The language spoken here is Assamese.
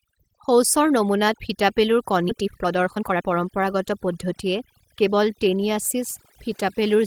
শৌচৰ নমুনাত ফিতাপেলুৰ কণী প্ৰগ্ল'টিড প্ৰদৰ্শন কৰাৰ পৰম্পৰাগত পদ্ধতিয়ে কেৱল টেনিয়াচিছ, ফিতাপেলুৰ